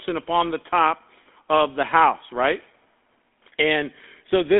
and upon the top of the house, right? And so this